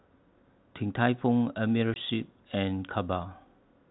Din Tai Fung Amerisleep and Kappa